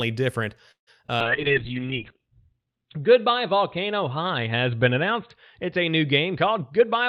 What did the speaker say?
different. Uh, it is unique. Goodbye Volcano High has been announced. It's a new game called Goodbye